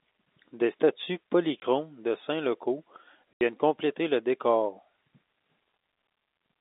Des statues polychromes de saints locaux viennent compléter le décor.